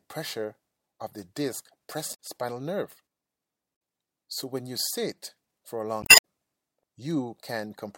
pressure of the disc pressing spinal nerve. So when you sit for a long you can compress